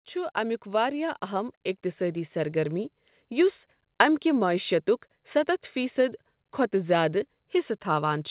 چھُ اَمیُک واریٛاہ اَہَم اقتصٲدی سرگرمی، یُس اَمیٚکہِ معیشتُک ستتھ فی صد کھۄتہٕ زِیٛادٕ حِصہٕ تھاوان